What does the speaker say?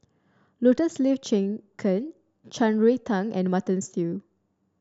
Lotus Leaf Chicken Shan Rui Tang and Mutton Stew